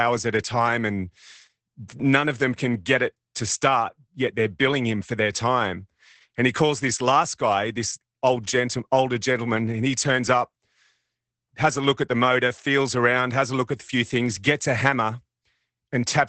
hours at a time and none of them can get it to start, yet they're billing him for their time. And he calls this last guy, this old gentleman, older gentleman, and he turns up, has a look at the motor, feels around, has a look at a few things, gets a hammer, and taps